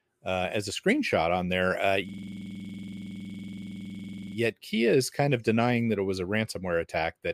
uh, as a screenshot on there, uh, yet Kia is kind of denying that it was a ransomware attack. That